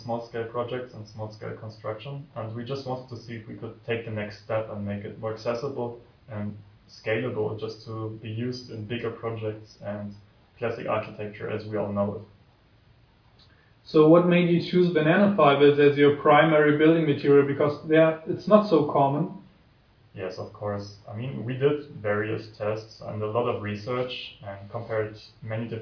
small-scale projects and small-scale construction, and we just wanted to see if we could take the next step and make it more accessible and scalable just to be used in bigger projects and classic architecture as we all know it. So what made you choose banana fibers as your primary building material? Because are, it's not so common. Yes, of course. I mean, we did various tests and a lot of research and compared many